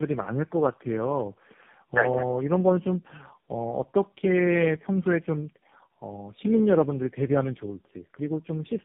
많을 것 같아요. 네, 네. 어, 이런 거는 좀 어, 어떻게 평소에 좀 어, 시민 여러분들이 대비하면 좋을지 그리고 좀